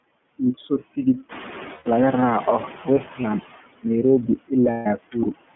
iibso tigidh tareen laga raaco Westlands Nairobi ilaa Nakuru